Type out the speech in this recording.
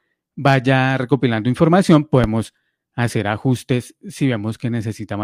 vaya recopilando información, podemos hacer ajustes si vemos que necesita